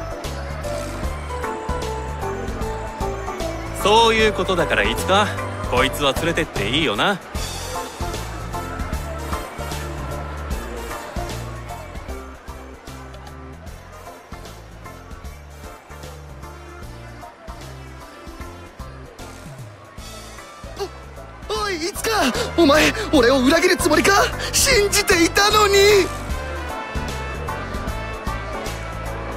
そういうことだからいつかこいつは連れてっていいよな